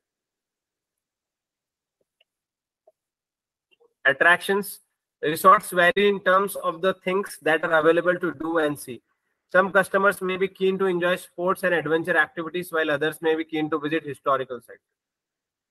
Attractions. Resorts vary in terms of the things that are available to do and see. Some customers may be keen to enjoy sports and adventure activities, while others may be keen to visit historical sites.